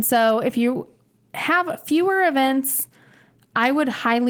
so if you have fewer events, I would highly,